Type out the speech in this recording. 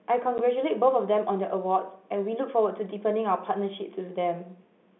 I congratulate both of them on their awards and we look forward to deepening our partnerships with them